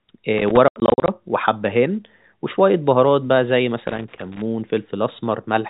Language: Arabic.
آه، ورق لورا وحبهان وشويه بهارات بقى زي مثلا كمون فلفل اسمر ملح